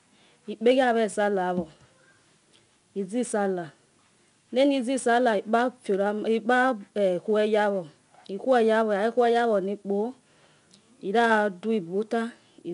llopegia wo itsi sallah. khozi salleh nani si sallah ikpa khuew yawo ikhakhe khuew yawona. ira dwi buta